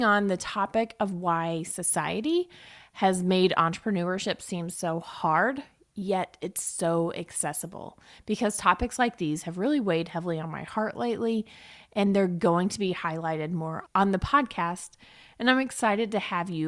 on the topic of why society has made entrepreneurship seem so hard yet it's so accessible because topics like these have really weighed heavily on my heart lately and they're going to be highlighted more on the podcast and I'm excited to have